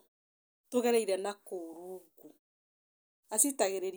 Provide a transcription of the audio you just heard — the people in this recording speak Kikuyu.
tũgereire nakũu rungu. Acitagĩrĩria